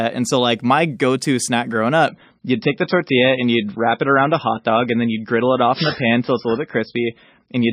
And so, like, my go to snack growing up, you'd take the tortilla and you'd wrap it around a hot dog and then you'd griddle it off in the pan until it's a little bit crispy and you